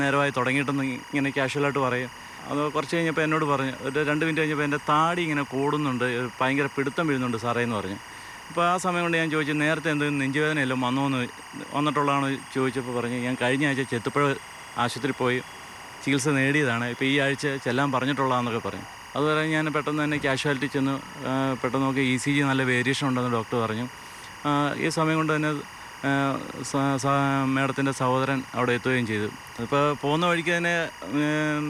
നേരമായി തുടങ്ങിയിട്ടെന്ന് ഇങ്ങനെ കാഷ്വലായിട്ട് പറയും അത് കുറച്ച് കഴിഞ്ഞപ്പോൾ എന്നോട് പറഞ്ഞു ഒരു രണ്ട് മിനിറ്റ് കഴിഞ്ഞപ്പോൾ എൻ്റെ താടി ഇങ്ങനെ കൂടുന്നുണ്ട് ഭയങ്കര പിടുത്തം വീഴുന്നുണ്ട് സാറേ എന്ന് പറഞ്ഞു അപ്പോൾ ആ സമയം കൊണ്ട് ഞാൻ ചോദിച്ചു നേരത്തെ എന്തെങ്കിലും നെഞ്ചുവേദനയല്ലോ വന്നോന്ന് വന്നിട്ടുള്ളതാണ് ചോദിച്ചപ്പോൾ പറഞ്ഞു ഞാൻ കഴിഞ്ഞ ആഴ്ച ചെത്തുപ്പഴ ആശുപത്രി പോയി ചികിത്സ നേടിയതാണ് ഇപ്പോൾ ഈ ആഴ്ച ചെല്ലാൻ പറഞ്ഞിട്ടുള്ളതാണെന്നൊക്കെ പറഞ്ഞു അതുപോലെ ഞാൻ പെട്ടെന്ന് തന്നെ കാഷ്വാലിറ്റി ചെന്ന് പെട്ടെന്ന് നോക്കി ഇ സി ജി നല്ല വേരിയേഷൻ ഉണ്ടെന്ന് ഡോക്ടർ പറഞ്ഞു ഈ സമയം കൊണ്ട് തന്നെ മേഡത്തിൻ്റെ സഹോദരൻ അവിടെ എത്തുകയും ചെയ്തു ഇപ്പോൾ പോകുന്ന വഴിക്ക് തന്നെ